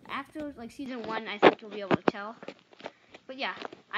after like season 1, I think you'll be able to tell. But yeah,